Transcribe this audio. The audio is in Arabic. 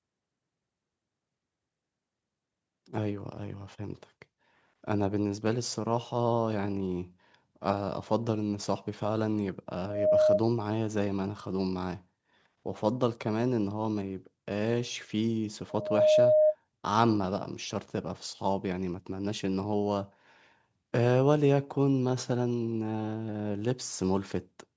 ايوه ايوه فهمتك انا بالنسبة لي الصراحة يعني آه، افضل ان صاحبي فعلا يبقى يبقى خدوم معايا زي ما انا خدوم معاه وافضل كمان ان هو ما يبقاش فيه صفات وحشة عامة بقى مش شرط تبقى في صحاب يعني ما اتمناش ان هو آه وليكن مثلا آه لبس ملفت